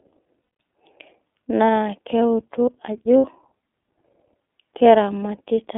naa, keutu ajo keramatitae,